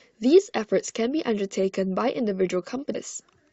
these efforts can be undertaken by individual companies clusters